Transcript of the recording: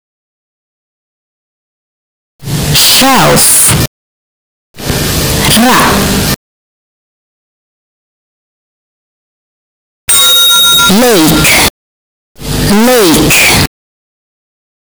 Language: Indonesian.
shelf rak lake lake